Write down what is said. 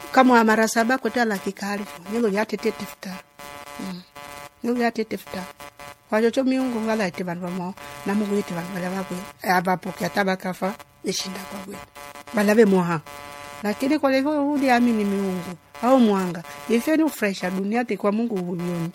Ukamwa mara saba kwete alikalifo yelolia tete tifra mhh yolia tete fta kwa chocho miungu vala iti vanduwa mo na mungu iti vandu walava kwe kayava pokea taba kafa yeshinda kwakwe balave muha lakini kwa revo wehulia amini miungu au mwanga yefe rufresha dunia tikwa mungu huhuvioni